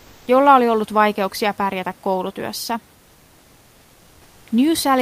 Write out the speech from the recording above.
jolla oli ollut vaikeuksia pärjätä koulutyössä. New